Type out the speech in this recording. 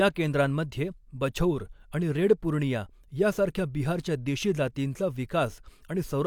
या केंद्रामध्ये बछौर आणि रेड पूर्णिया यासारख्या बिहारच्या देशी जातींचा विकास आणि